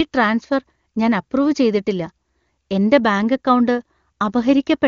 Transfer ഞാൻ approve ചെയ്തിട്ടില്ല. എന്‍റെ ബാങ്ക് അക്കൗണ്ട് അപഹരിക്കപ്പെട്ടോ